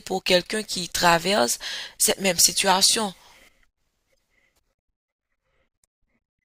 pour quelqu'un qui traverse cette même situation.